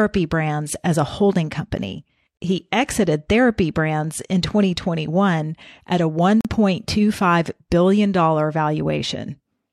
Therapy Brands as a holding company. He exited Therapy Brands in 2021 at a $1.25 billion valuation.